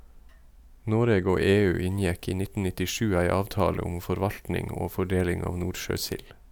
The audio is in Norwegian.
Noreg og EU inngjekk i 1997 ei avtale om forvaltning og fordeling av nordsjøsild.